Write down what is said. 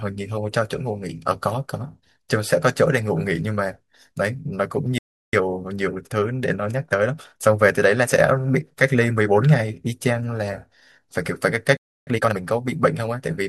hồi nhìn không có cho chỗ ngủ nghỉ ờ có có chúng sẽ có chỗ để ngủ nghỉ nhưng mà đấy nó cũng nhiều nhiều thứ để nó nhắc tới lắm xong về từ đấy là sẽ bị cách ly 14 ngày y chang là phải kiểu phải cách ly coi là mình có bị bệnh không á tại vì